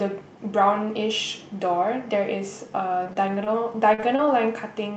the brownish door there is a diagonal diagonal line cutting